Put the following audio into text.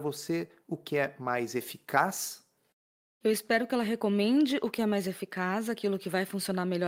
você o que é mais eficaz? Eu espero que ela recomende o que é mais eficaz, aquilo que vai funcionar melhor